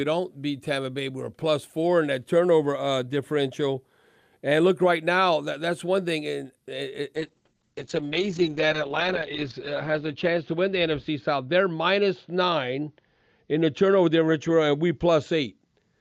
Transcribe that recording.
don't beat Tampa Bay. We plus plus four in that turnover uh, differential. And look, right now, that, that's one thing. And it, it, it's amazing that Atlanta is uh, has a chance to win the NFC South. They're minus nine in the turnover differential, and we plus eight.